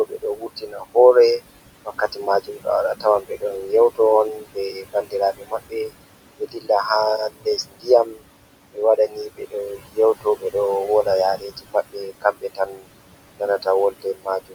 sosde e ngoodi e heɓugol farɗe e